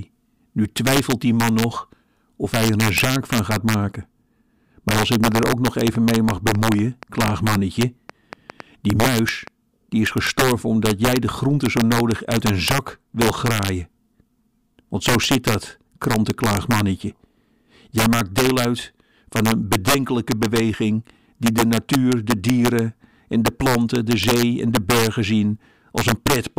Nu twijfelt die man nog of hij er een zaak van gaat maken. Maar als ik me er ook nog even mee mag bemoeien, klaagmannetje. Die muis, die is gestorven omdat jij de groente zo nodig uit een zak wil graaien. Want zo zit dat, krantenklaagmannetje. Jij maakt deel uit van een bedenkelijke beweging die de natuur, de dieren en de planten, de zee en de bergen zien als een pretpark,